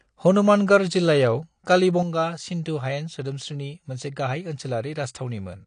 हनुमानगढ़ जिल्लायाव कालीबंगा, सिन्धु हायेन सोदोमस्रिनि मोनसे गाहाय ओनसोलारि राजथावनिमोन।